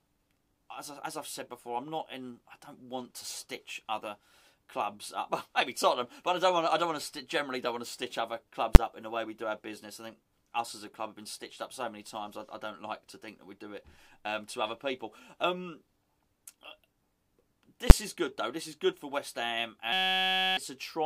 as, I, as I've said before, I'm not in. I don't want to stitch other clubs up. maybe Tottenham, but I don't want. To, I don't want to st- generally don't want to stitch other clubs up in the way we do our business. I think us as a club have been stitched up so many times. I, I don't like to think that we do it um, to other people. Um, this is good though. This is good for West Ham, and it's a try